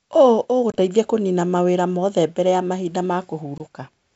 ũũ ũgũteithia kũnina mawĩra mothe mbere ya mahinda ma kũhurũka.